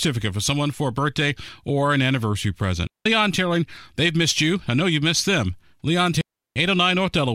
certificate for someone for a birthday or an anniversary present. Leon Taylor, they've missed you. I know you've missed them. Leon Taylor 809 North